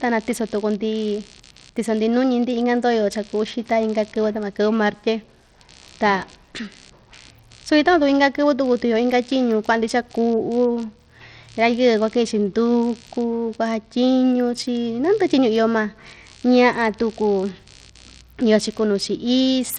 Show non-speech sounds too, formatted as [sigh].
ta natiso tuku‑ndi tiso‑ndi nuñi‑ndi inka ndoyo cha kuu xita inka kɨvɨ ta ma kɨvɨ martye ta [noise] suu‑ñi takuan tuku inka kɨvɨ tuku tu iyo inka tyiñu kua'a‑ndi cha'a ku'u ra‑yɨɨ kuaki'in‑chi ndukú kuasatyiñu‑chi nandɨ'ɨ tyiñu iyo ma ña'a tuku iyo‑chi kunun‑chi isa